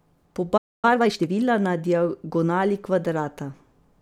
Pobarvaj števila na diagonali kvadrata.